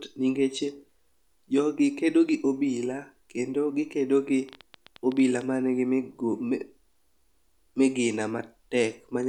nikech jogi kedo gi obila, kendo gikedo gi obila ma nigi migina matek